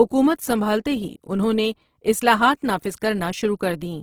حکومت سنبھالتے ہی انہوں نے اصلاحات نافذ کرنا شروع کر دیں ۔